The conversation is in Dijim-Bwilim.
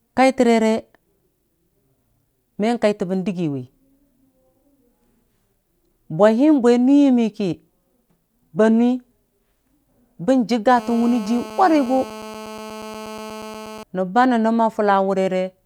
kai tərere mən kwaitə bo dəgiwi bwe hii bwe nui yəmmi ki ba nui bənjəga tən wunijii wari gʊ nəbba nən nəm a fulla wʊrere